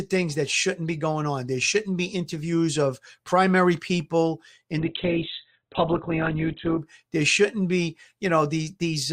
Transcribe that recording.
things that shouldn't be going on. There shouldn't be interviews of primary people in the case publicly on YouTube. There shouldn't be, you know, these these.